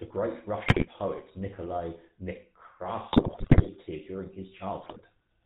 The great Russian poet Nikolay Nekrasov lived here during his childhood.